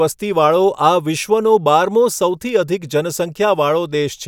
વસ્તીવાળો આ વિશ્વનો બારમો સૌથી અધિક જનસંખ્યા વાળો દેશ